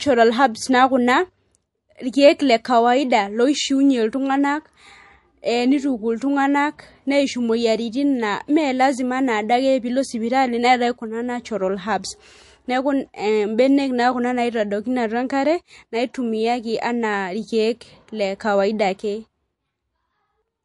natural herbs duo kuna irkiek lekawaida loishiunye ltunganak e nituku ltunganak neishu moyiaritin na melasima anadake peilo sipitali neetae kuna natural herbs neaku mbenek kuna naitadokini enkare naitumiai anaa irkiek lekawaida ake.